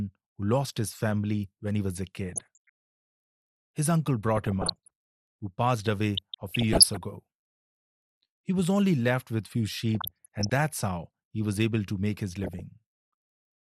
who lost his family when he was a kid. His uncle brought him up, who passed away a few years ago. He was only left with few sheep, and that's how he was able to make his living.